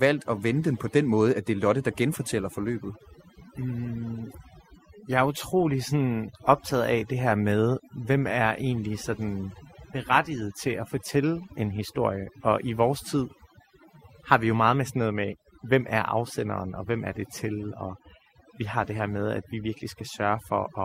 valgt at vende den på den måde, at det er Lotte, der genfortæller forløbet? Mm, jeg er utrolig sådan optaget af det her med, hvem er egentlig sådan berettiget til at fortælle en historie. Og i vores tid har vi jo meget med sådan noget med, hvem er afsenderen, og hvem er det til, og vi har det her med, at vi virkelig skal sørge for